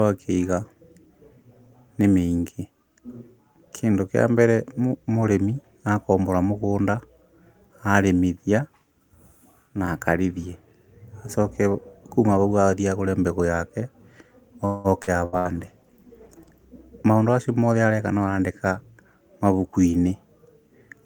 akĩiga nĩ mĩingi. Kĩndũ kĩa mbere mũrĩmi akombora mũgũnda, arĩmithia na akarithie acoke kuuma ũguo athiĩ agũre mbegũ yake oke abande. Maũndũ acio mothe areka nĩarandĩka mabuku-inĩ